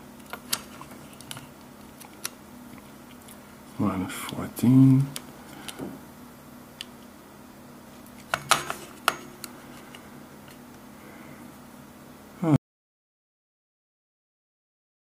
Minus fourteen. Oh